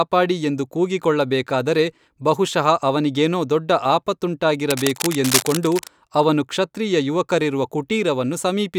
ಕಾಪಾಡಿ ಎಂದು ಕೂಗಿಕೊಳ್ಳಬೇಕಾದರೆ ಬಹುಶಃ ಅವನಿಗೇನೋ ದೊಡ್ಡ ಆಪತ್ತುಂಟಾಗಿರಬೇಕು ಎಂದುಕೊಂಡು ಅವನು ಕ್ಷತ್ರಿಯ ಯುವಕರಿರುವ ಕುಟೀರವನ್ನು